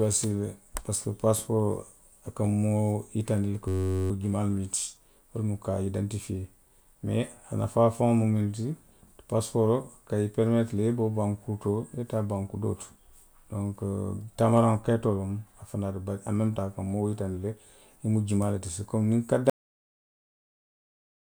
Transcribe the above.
sii parisiko paasipooroo, a ka moo yitandi ko jumaa le mu i ti. wo lemu ka a idantifiyee. Mee a nafaa faŋo mu miŋ ti. paasipooroo, a ka ňiŋ peerimeetiri le i ye bo banku to i ye taa banku doo to. Donku taamaraŋ kayitoo loŋ a fanaŋw, aŋ memu taŋ a ka moo yitandi le i mu jumaa le ti. se komiŋ niŋ karitidantitee